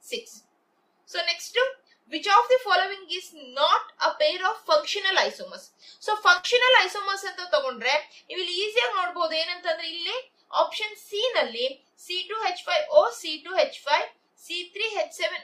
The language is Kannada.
six so next which of the following is not a pair of functional isomers so functional isomers ಅಂತ ತಗೊಂಡ್ರೆ ನೀವು ಇಲ್ಲಿ ಈಸಿಯಾಗಿ ನೋಡ್ಬೋದು ಏನಂತಂದ್ರೆ ಇಲ್ಲಿ ಆಪ್ಷನ್ ಸಿ ನಲ್ಲಿ C two H five O C two H five C three H seven